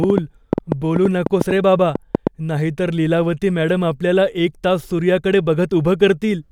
राहुल! बोलू नकोस रे बाबा, नाहीतर लीलावती मॅडम आपल्याला एक तास सूर्याकडे बघत उभं करतील.